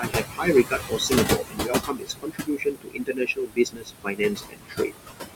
have high regard for Singapore and welcome its contribution to International business finance and trade